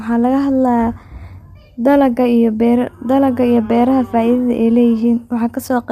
waxa laga hadlaya dalaga iyo beraha faidadha ay leyihin. Waxa kaso